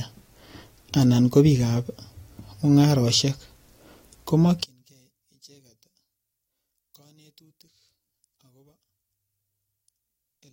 Anan ko bikap mungarosiek ko mokyingei icheget konetutik agobo Ole